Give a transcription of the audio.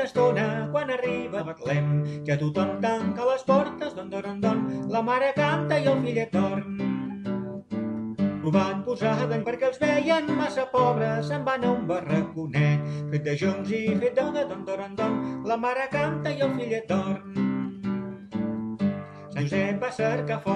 estona, quan arriben a Betlem. Ja tothom tanca les portes, don, don, don, la mare canta i el fillet dorm trobant posada en perquè els veien massa pobres, se'n van a un barraconet, fet de joncs i fet boga, d'on don, don, la mare canta i el fillet dorm. Sant Josep va cercar